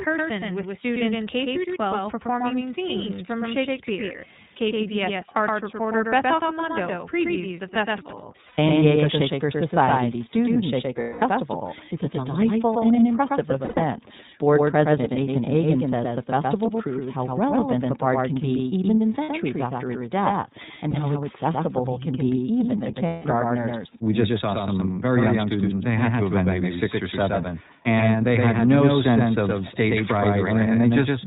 in person with students K through 12 performing scenes from Shakespeare. KPBS arts reporter Beth Accomando previews the festival. San Diego Shakespeare Society's Student Shakespeare Festival is a delightful and impressive event. Board President Nathan Agin says the festival proves how relevant the bard can be even centuries after his death and how accessible he can be even to kindergarteners. We just saw some very young students. They had to have been maybe six or seven, and they had no sense of stage fright or and, and they just